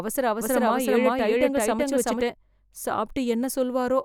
அவசர அவசரமா ஏழெட்டு அயிட்டங்கள் சமைச்சு வெச்சுட்டேன்... சாப்ட்டு என்ன சொல்வாரோ...